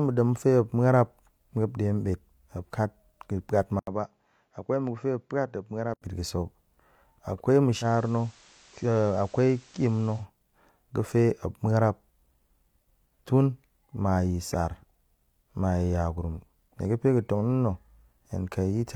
ma̱ gafe muop ma̱rap nɗe nbet muop kat ga̱ puat ma ba, akwa ma̱ gafe puat muop ma̱rap nbit ga̱sek hok, a kwa ma̱shar na̱ a kwai ƙem na̱ ga̱fe muop ma̱rap tun ma yi saar, ma yi yagurum, nie ga̱fe ga̱ tong na̱n na̱, hen kai yi